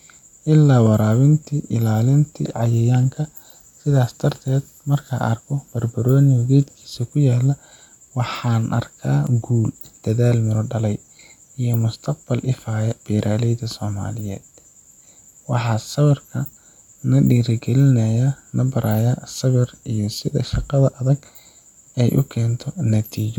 ilaa waraabinta iyo ilaalinta cayayaanka. Sidaas darteed, markaan arko basbaas geedkiisa ku yaal, waxaan arkaa guul, dadaal miro dhaliyay, iyo mustaqbal ifaya oo beeraleyda Soomaaliyeed u muuqda. Waa sawir na dhiirrigelinaya, na baraya sabir, iyo sida shaqada adag ay u keento natiijo